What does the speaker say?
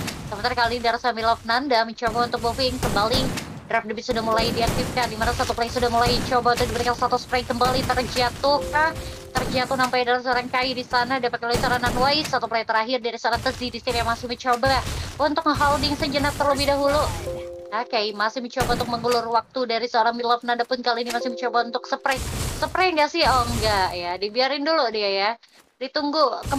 Sementara kali ini Darsa Milo Nanda mencoba untuk moving kembali Drop debit sudah mulai diaktifkan, dimana satu play sudah mulai coba untuk diberikan satu spray kembali terjatuh kah? Terjatuh sampai dari seorang kayu di sana, dapat oleh seorang Nanwai, satu play terakhir dari seorang Tezi di sini yang masih mencoba untuk holding sejenak terlebih dahulu. Oke, okay, masih mencoba untuk mengulur waktu dari seorang Milov Nanda pun kali ini masih mencoba untuk spray. Spray nggak sih? Oh enggak ya, dibiarin dulu dia ya ditunggu